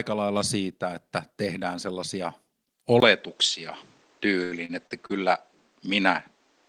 lailla siitä, että tehdään sellaisia oletuksia tyyliin, että kyllä minä